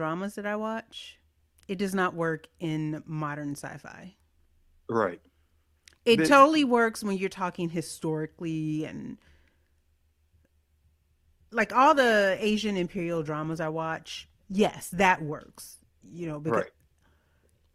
dramas that I watch. It does not work in modern sci-fi. Right. It but, totally works when you're talking historically and like all the Asian imperial dramas I watch. Yes, that works. You know, because right